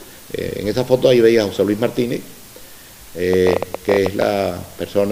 Eh, en esa foto ahí veía a José Luis Martínez, que es la persona,